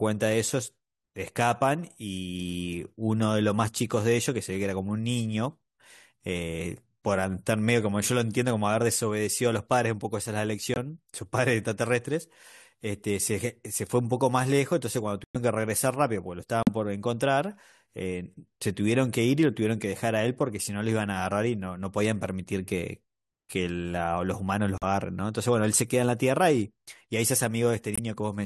cuenta de eso, escapan y uno de los más chicos de ellos, que se ve que era como un niño, eh, por estar medio como yo lo entiendo, como haber desobedecido a los padres, un poco esa es la lección, sus padres extraterrestres, este, se, eje- se fue un poco más lejos, entonces cuando tuvieron que regresar rápido, porque lo estaban por encontrar, eh, se tuvieron que ir y lo tuvieron que dejar a él porque si no lo iban a agarrar y no, no podían permitir que, que la- los humanos los agarren, ¿no? Entonces, bueno, él se queda en la Tierra y, y ahí se hace amigo de este niño que vos